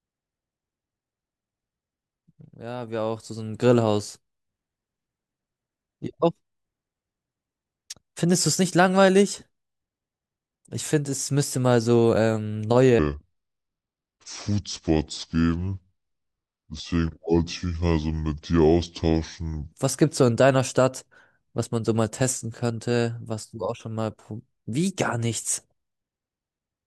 Ja, wir auch zu so einem Grillhaus. Ihr auch? Findest du es nicht langweilig? Ich finde, es müsste mal so ähm, neue Foodspots geben. Deswegen wollte ich mich mal so mit dir austauschen. Was gibt's so in deiner Stadt, was man so mal testen könnte, was du auch schon mal prob- Wie gar nichts?